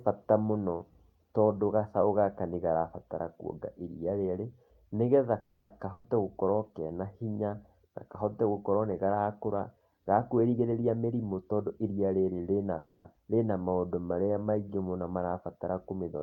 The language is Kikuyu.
bata mũno, tondũ gacaũ gaka nĩ karabatara kuonga iria rĩrĩ, nĩgetha kahote gũkorwo kena hinya, na kahote gũkorwo nĩ karakũra gakũĩrigĩrĩria mĩrimũ tondũ iria rĩrĩ rĩna rĩna maũndũ marĩa maingĩ marabatara kũmĩthondeka